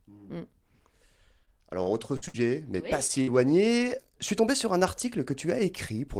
Mmh. Mmh. Alors autre sujet, mais pas si éloigné, je suis tombé sur un article que tu as écrit pour